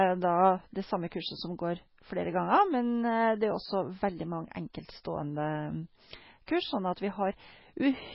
da det samme kurset som går flere ganger, men det er også veldig mange enkeltstående kurs, sånn at vi har uhyre